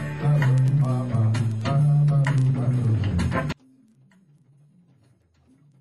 Mm-hmm.